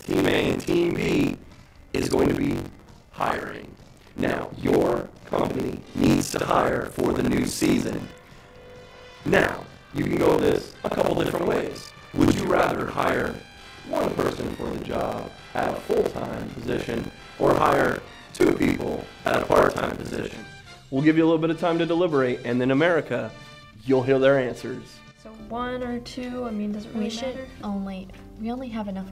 Team A and Team B is going to be hiring. Now, your company needs to hire for the new season. Now, you can go this a couple different ways. Would you rather hire one person for the job at a full-time position or hire two people at a part-time position? We'll give you a little bit of time to deliberate and then America, you'll hear their answers one or two. I mean, does it really we should matter? only we only have enough